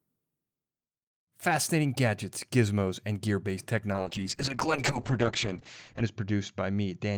Fascinating Gadgets, Gizmos, and Gear Based Technologies is a Glencoe production and is produced by me, Daniel